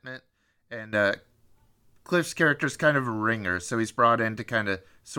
And uh, Cliff's character is kind of a ringer, so he's brought in to kind of